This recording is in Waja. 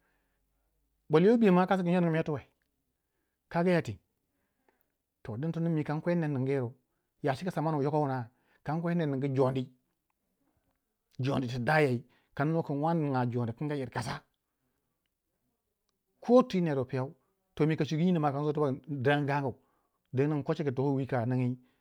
bolyo wu biyo ma. kas kin yo baningamman yo twiwe kaga ya teng don tono mi kankwe ner ningu yiriu yacika saman wu yoko wuna kan kwe ner ningu jondi, jondi ti dayai kannu kin wane ninga joni kaza ko twi ner wu piyau toh mi ka chwigu nyine ma kansu dirangin gangu dingin inko cika tiwi ka ningi